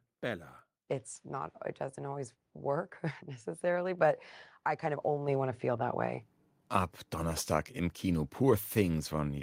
Bella. It's not, it doesn't always work necessarily, but I kind of only want to feel that way. Ab Donnerstag im Kino Poor Things von